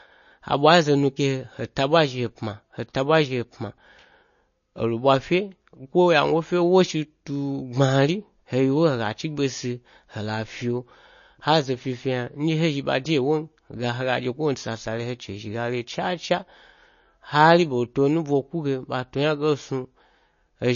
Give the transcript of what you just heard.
aɓwa zonu kehe tabwa zhi he pma, he ta bwa zhi he pma, elo ɓwa efye, ko yango fye woshitu-gbmari heyi’ woyi hega chigbe si he la fya, ha zo fi fi’ yna, nɗye he zhi ba de yi won ga hega ɗye kowani sasale he chenyi zhi ga la yi chacha hari ba to nubo kuge ɓa to ynage snu, hezhi